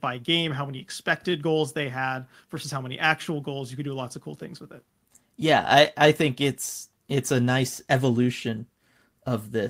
by game how many expected goals they had versus how many actual goals you can do lots of cool things with it yeah, I, I think it's it's a nice evolution of this.